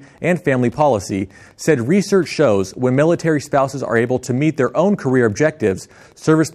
and Family Policy, said research shows when military spouses are able to meet their own career objectives, service